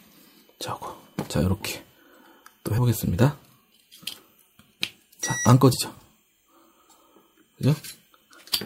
자고 자 이렇게 또 해보겠습니다. 자 안 꺼지죠? 그죠?